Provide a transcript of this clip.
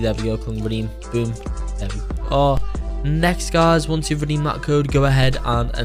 there we go, click redeem, boom, there we are. Next guys, once you've redeemed that code, go ahead and